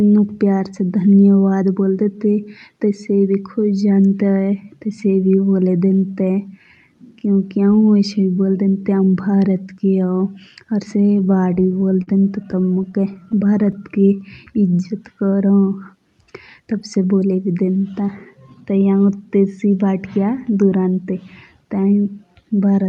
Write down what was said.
बोल डेंडा ता या तेई है तेतकियाक दो आंदी